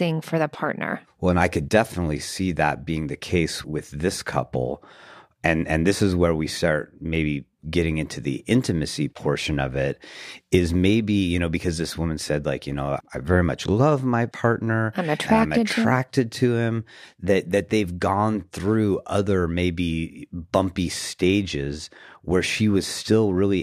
for the partner well and i could definitely see that being the case with this couple and and this is where we start maybe getting into the intimacy portion of it is maybe you know because this woman said like you know I very much love my partner I'm attracted I'm attracted to him. to him that that they've gone through other maybe bumpy stages where she was still really